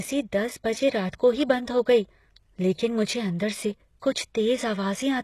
दस बजे रात को ही बंद हो गई, लेकिन मुझे अंदर से कुछ तेज आवाजें